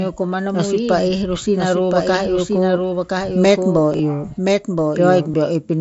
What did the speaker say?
neo komano mohin, eo si pa'e rosin a rov aka eo ko met bo eo, peo, hik beo epina